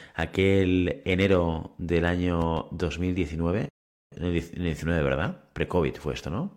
Aquel enero del año 2019, el 19, ¿verdad? Pre-COVID fue esto, ¿no?